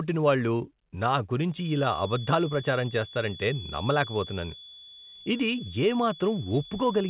పుట్టినవాళ్ళు నా గురించి ఇలా అబద్ధాలు ప్రచారం చేస్తారంటే నమ్మలేకపోతున్నాను. ఇది ఏ మాత్రం ఒప్పుకోగలిగేది